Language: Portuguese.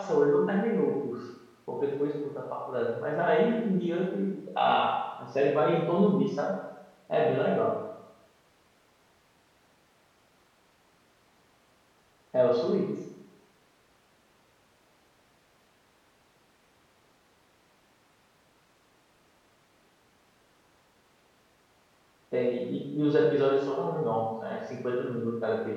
ele não terminou o curso, porque ele foi expulso da faculdade. Mas aí em diante a, a série vai em torno disso, sabe? É bem legal. É o Suits. Tem, e, e os episódios são enormes, né? cinquenta minutos cada